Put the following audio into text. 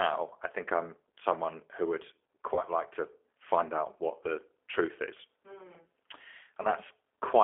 now I think I'm someone who would quite like to find out what the truth is. Mm. And that's quite